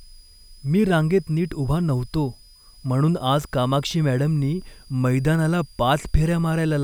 मी रांगेत नीट उभा नव्हतो म्हणून आज कामाक्षी मॅडमनी मैदानाला पाच फेऱ्या मारायला